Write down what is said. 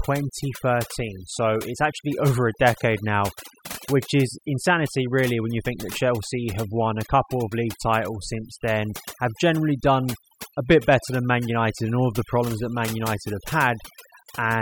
2013. So it's actually over a decade now, which is insanity really when you think that Chelsea have won a couple of league titles since then, have generally done a bit better than Man United and all of the problems that Man United have had.